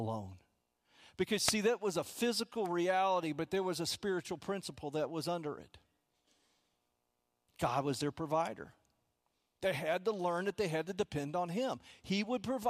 alone. Because, see, that was a physical reality, but there was a spiritual principle that was under it. God was their provider. They had to learn that they had to depend on Him, He would